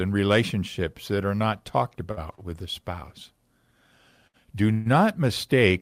and relationships that are not talked about with the spouse. Do not mistake